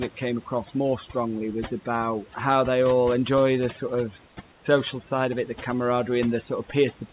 that came across more strongly was about how they all enjoy the sort of social side of it, the camaraderie and the sort of peer